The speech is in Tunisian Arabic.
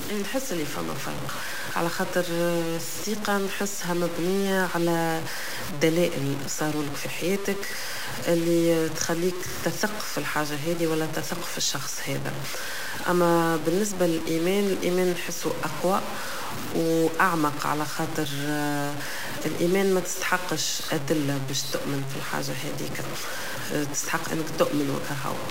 انا نحس بلي فما فرق علاخاطر الثقة نحسها مبنية على دلائل صارولك في حياتك اللي تخليك تثق فلحاجة هادي ولا تثق فالشخص هذا اما بالنسبة للايمان الايمان نحسو اقوى و اعمق على خاطر الايمان متسحقش ادلة باش تؤمن فلحاجة هديك تستحق انك تؤمن و اكاهو